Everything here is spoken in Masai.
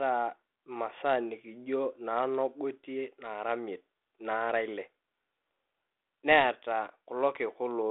eeta imasaa nikijo noo ng'oitie nara imiet, nara ile , neeta kulo kiku